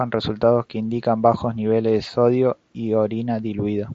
resultados que indican bajos niveles de sodio y orina diluida.